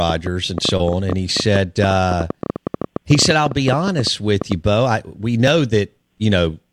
Rogers and so on, and he said, uh, he said, "I'll be honest with you, Bo. I, we know that you know